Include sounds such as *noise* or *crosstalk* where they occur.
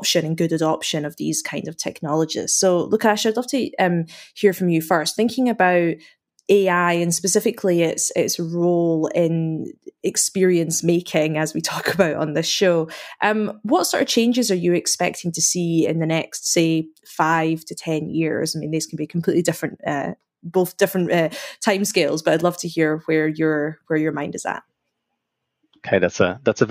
and good adoption of these kind of technologies. So, Lukasz, I'd love to um, hear from you first. Thinking about AI and specifically its its role in experience making, as we *laughs* talk about on this show. Um, what sort of changes are you expecting to see in the next, say, five to ten years? I mean, these can be completely different uh, both different uh, time scales but i'd love to hear where your where your mind is at okay that's a that's a